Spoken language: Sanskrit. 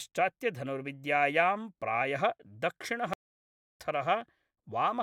पाश्चात्त्यधनुर्विद्यायां प्रायः दक्षिणहस्तधनुर्धरः